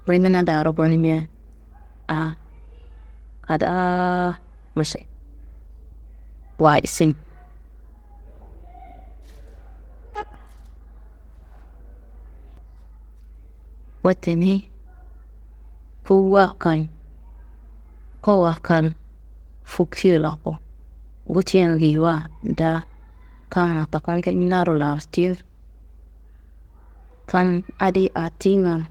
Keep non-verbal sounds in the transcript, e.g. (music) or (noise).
Rimina daaro gonima a kadaa mašakil waa isin. (noise) Wote niyi kowuwa kal, koawa kal fukcuwo laa ko, gotiyen geyiwa daa, kamma taku ngillaro lartiyon kam adiyi aa tiyingan